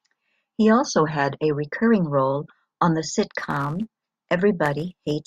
He also had a recurring role on the sitcom "Everybody Hates